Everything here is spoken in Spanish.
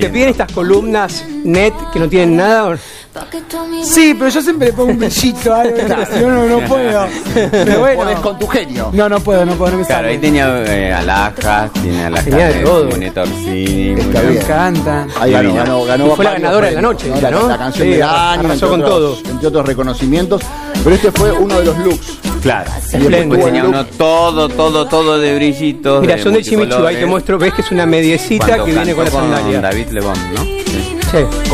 ¿te piden estas columnas net que no tienen nada? Sí, pero yo siempre le pongo un brillito a algo, no, no puedo. Pero bueno. con tu genio. No, no puedo, no puedo, Claro, ahí tenía eh, tiene la genialidad de todo. Me encanta. Ahí ganó, fue la ganadora de la noche, ¿no? La, canción de año, con todos, Entre otros reconocimientos. Pero este fue uno de los looks Claro. Y después tenía todo, todo, todo de brillitos. Mira, son de Chimichu, ahí te muestro, ves que es una mediecita que viene con la sandalia. Con David Lebón, ¿no? Sí.